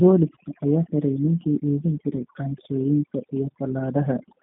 Booliska ayaa xiray ninkii iibin jiray qaansooyinka iyo fallaadhaha.